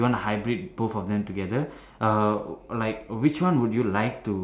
want to hybrid both of them together uh like which one would you like to